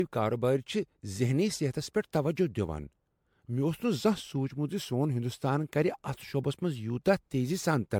کاربار چھِ ذہنی صحتس پیٹھ توجہ دوان۔ مےٚ اوس نہٕ زانہہ سوچمت زِ سون ہندستان کرِ اتھ شعبس منز یوتاہ تیزی سان